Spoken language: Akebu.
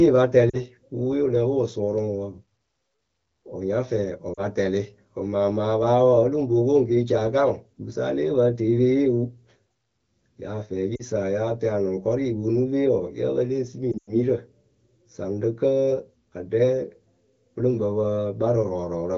yɨ pa tɛlɩ wɨ we wɨ lǝ pɨ wɨ sʊʊrʊ ŋwʊ wɔɔ, wɨ nya fɛɛ wʊ pa tɛlɩ kɨmaamaa paa wɔɔ o lɨ ŋ po pwo ŋwɨ kɨ e ci a kaŋ ŋwʊ, tuusa e le yee pee tɨ epe yee wʊ.,Ŋyaafɛɛpisa wǝ́ yáa tɛŋ anʊŋkɔrɩɩ yɨ ponu pe wɔɔ yǝ́ǝ pǝ le ŋ simi nimirǝ saŋ rɨ kǝ́ aɖɛɛ. wɨ lɨ ŋ pǝ pǝ gbarɨrɔɔrɔɔrǝ